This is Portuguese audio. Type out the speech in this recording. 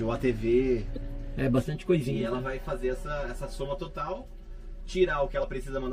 ou a TV. É bastante coisinha. E ela né? vai fazer essa, essa soma total, tirar o que ela precisa mandar